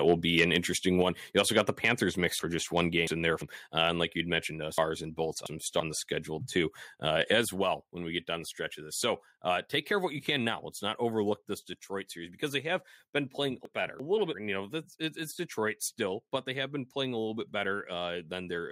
will be an interesting one. You also got the Panthers mixed in there for just one game, uh, and like you'd mentioned, uh, some stars and bolts on the schedule too, as well. When we get down the stretch of this, so take care of what you can now. Let's not overlook this Detroit series because they have been playing a little bit better, and you know that's it's Detroit still, but they have been playing a little bit better than their